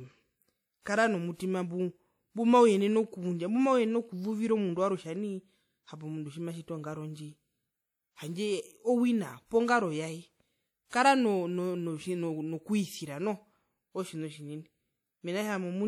kara nomutima mbu mbumauyenene okuundja mbumauyenene okuzuvira omundu warwe kutja nai hapo omundu tjimatjiti ongar ndji handje owina po ngaro yae kara no no nokwisira noho ootjina tjinene mena kutja